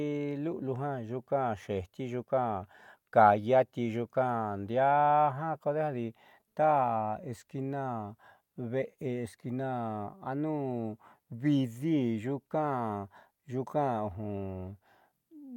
lu'uliujayuunka xeejti yuuhka kayati yuuka ndi'aaja kadaddita esquina ve'e esquina nuuvííoli nyuuka nyuuka